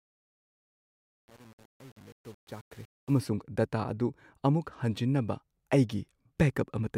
ꯊꯋꯥꯢ ꯌꯥꯝꯅ ꯅꯨꯡꯉꯥꯢꯇꯦ ꯃꯔꯝꯗꯤ ꯑꯩꯒꯤ ꯂꯦꯞꯇꯣꯞ ꯆꯥꯛꯈ꯭ꯔꯦ ꯑꯃꯁꯨꯡ ꯗꯇꯥ ꯑꯗꯨ ꯑꯃꯨꯛ ꯍꯟꯖꯤꯟꯅꯕ ꯑꯩꯒꯤ ꯕꯦꯛꯑꯞ ꯑꯃꯠꯇ